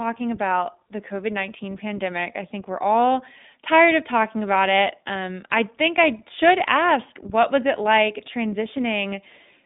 talking about the COVID nineteen pandemic, I think we're all tired of talking about it. Um, I think I should ask, what was it like transitioning